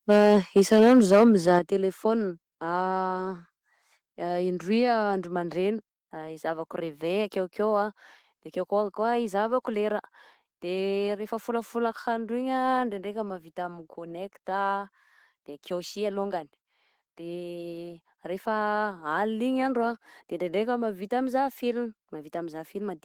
isanandro zao mizaha telephone: indroy andro mandregna, izahavako reveil akeokeo, de ake koa izahavako lera, de refa folafolak'andro igny a, ndraindraika mavita miconnecte de akeo sy alongany, de refa alina iny andro a, de ndraindraika zao mavita mizaha film, mahavita mizaha film